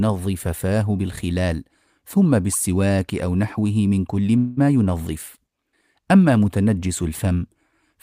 ينظف فاه بالخلال ثم بالسواك أو نحوه من كل ما ينظف أما متنجس الفم